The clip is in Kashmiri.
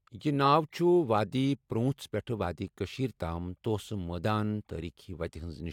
یہِ ناو چھُ وادی پر٘وُنژھ پٮ۪ٹھہٕ وادی کٔشٖیرِ تام توسہٕ مٲدانٕ تٲریٖخی وتہِ ہِنٛز